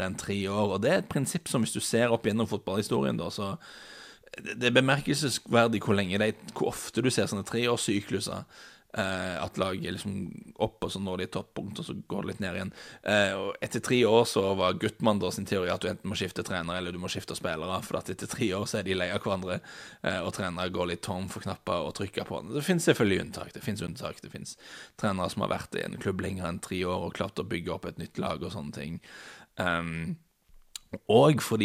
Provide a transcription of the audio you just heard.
enn tre år. Og det er et prinsipp som hvis du ser opp gjennom fotballhistorien, da, så det er bemerkelsesverdig hvor lenge det er, hvor ofte du ser sånne treårssykluser. Eh, at laget er liksom opp, og så når de et toppunkt, og så går det litt ned igjen. Eh, og etter tre år så var Guttmann da sin teori at du enten må skifte trener eller du må skifte spillere, for at etter tre år så er de lei av hverandre, eh, og trenere går litt tom for knapper og trykker på den. Det finnes selvfølgelig unntak. Det finnes unntak. Det finnes trenere som har vært i en klubb lenger enn tre år og klart å bygge opp et nytt lag og sånne ting. Um, og fordi